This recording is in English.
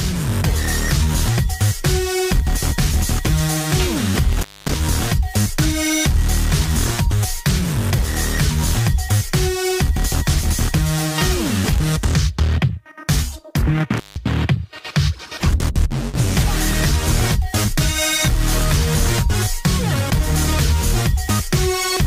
We'll